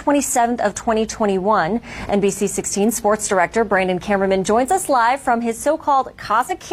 27th of 2021. NBC 16 sports director Brandon Cameraman joins us live from his so-called Casa